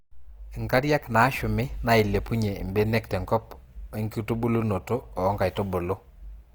inkariak naashumi, nailepunyie ibenek tenkop o nkitubulunoto oo nkaitubulu.